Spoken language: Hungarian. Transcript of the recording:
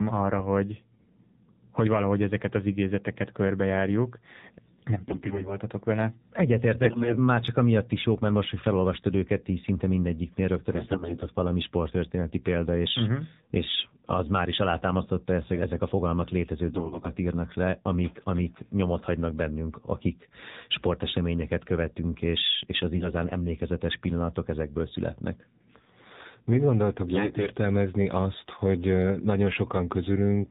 arra, hogy, hogy valahogy ezeket az igézeteket körbejárjuk. Nem tudom, ti hogy voltatok vele? Egyetértek, mert már csak amiatt is sok, mert most, hogy felolvastad őket, ti szinte mindegyiknél rögtön eszembe jutott valami sporttörténeti példa, és, uh-huh. és az már is alátámasztotta ezt, hogy ezek a fogalmak létező dolgokat írnak le, amik, amik nyomot hagynak bennünk, akik sporteseményeket követünk, és, és az igazán emlékezetes pillanatok ezekből születnek. Mit gondoltok, lehet értelmezni azt, hogy nagyon sokan közülünk